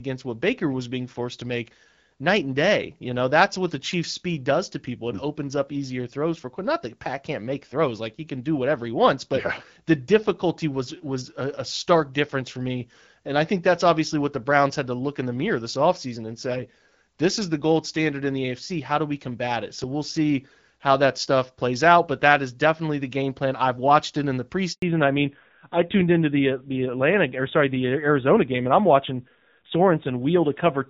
against what Baker was being forced to make night and day. You know, that's what the Chiefs' speed does to people. It opens up easier throws for not that Pat can't make throws; like he can do whatever he wants. But yeah. the difficulty was was a, a, stark difference for me, and I think that's obviously what the Browns had to look in the mirror this offseason and say, "This is the gold standard in the AFC. How do we combat it?" So we'll see how that stuff plays out. But that is definitely the game plan. I've watched it in the preseason. I mean, I tuned into the uh, the Atlanta or sorry the Arizona game, and I'm watching Sorensen wheel a cover